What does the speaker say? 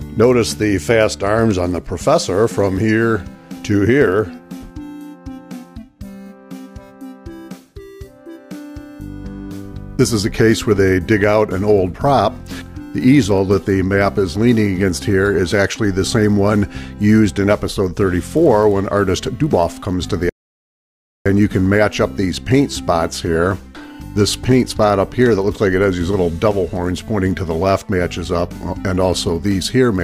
Notice the fast arms on the professor from here to here. This is a case where they dig out an old prop. The easel that the map is leaning against here is actually the same one used in episode 34 when artist Duboff comes to the And you can match up these paint spots here. This paint spot up here that looks like it has these little double horns pointing to the left matches up, uh, and also these here